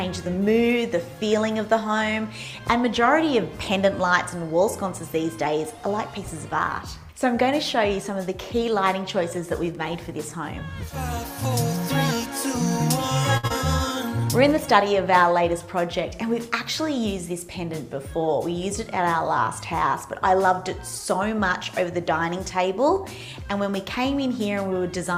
change the mood, the feeling of the home, and majority of pendant lights and wall sconces these days are like pieces of art. So I'm going to show you some of the key lighting choices that we've made for this home. We're in the study of our latest project and we've actually used this pendant before. We used it at our last house, but I loved it so much over the dining table. And when we came in here and we were designing